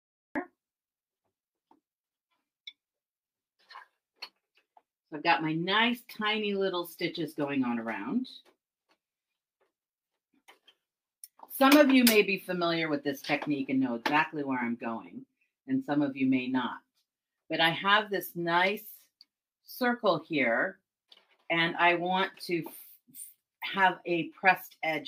on here. So I've got my nice tiny little stitches going on around. Some of you may be familiar with this technique and know exactly where I'm going, and some of you may not. But I have this nice circle here, and I want to have a pressed edge